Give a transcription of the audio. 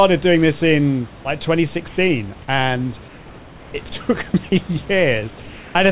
started doing this in like 2016, and it took me years. And I